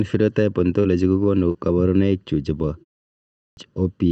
Phenotype Ontology kokonu koborunoikchu chebo CHOPS